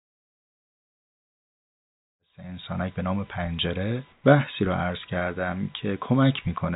روز قبل در اپیزود 36 م پادکست انسانک به نام پنجره بحثی رو عرض کردم که کمک میکنه